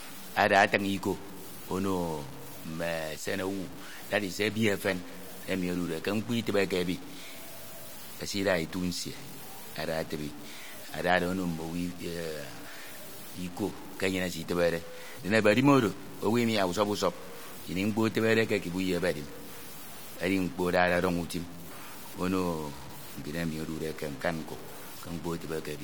ada atiñ iko ono mme esen owu dabise ebi mfen emi odude ke mkpo itibi adade ono mmo owu iko ke enyene sitibede. Ndin ebedim oro owu imiaha e usọp usọp ini mkpo etibide ke ekip uyi ebedim edi mkpo adade ọdọñ utim ono mbin emi odude ke nkan nkuk ke mkpo etibe ke ebi